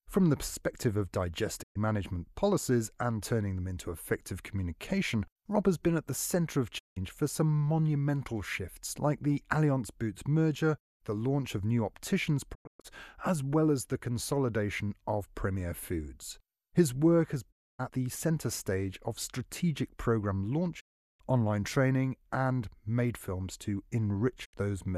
from the perspective of digesting management policies and turning them into effective communication, Rob has been at the centre of change for some monumental shifts like the Alliance Boots merger, the launch of new opticians products, as well as the consolidation of Premier Foods. His work has at the center stage of strategic program launches, online training, and made films to enrich those